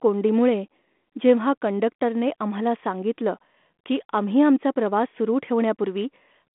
कोंडीमुळे जेव्हा कंडक्टरने आम्हाला सांगितलं की आम्ही आमचा प्रवास सुरू ठेवण्यापूर्वी